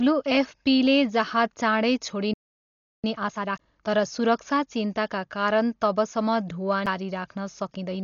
डब्ल्युएफपीले जहाज चाँडै छोडिने आशा राखेको तर सुरक्षा चिन्ताका कारण तबसम्म ढुवानी जारी राख्न सकिँदैन।